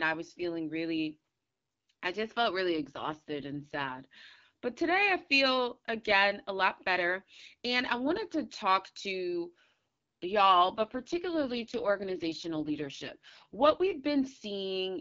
I was feeling really, I just felt really exhausted and sad. But today I feel again a lot better. And I wanted to talk to y'all, but particularly to organizational leadership. What we've been seeing